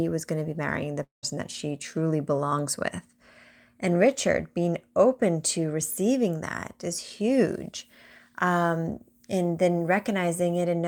was going to be marrying the person that she truly belongs with. And Richard being open to receiving that is huge. Um, and then recognizing it and